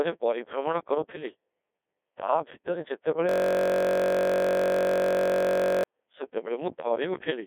ପରିଭ୍ରମଣ କରୁଥିଲି, ତା' ଭିତରେ ଯେତେବେଳେ ସେତେବେଳେ ମୁଁ ଥରିଉଠିଲି।